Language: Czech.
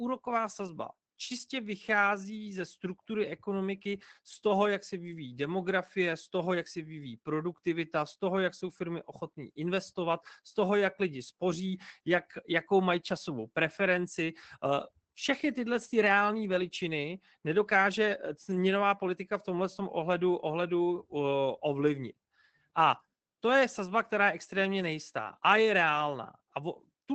úroková sazba čistě vychází ze struktury ekonomiky, z toho, jak se vyvíjí demografie, z toho, jak se vyvíjí produktivita, z toho, jak jsou firmy ochotní investovat, z toho, jak lidi spoří, jak, jakou mají časovou preferenci. Eh, všechny tyhle ty reální veličiny nedokáže eh, měnová politika v tomhle tom ohledu, ohledu uh, ovlivnit. A to je sazba, která je extrémně nejistá a je reálná. A